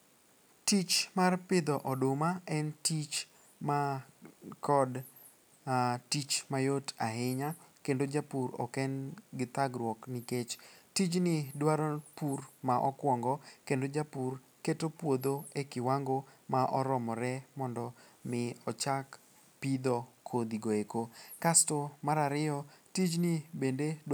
Tich mar pidho oduma en ticn man kod tich mayot ahinya kendo japur oken gi thagruok nikech tijni dwaro pur ma okwongo kendo japur keto puodho e kiwango ma oromore mondo mi ochak pidho kodhigoeko. Kasto mar ariyo tijni bende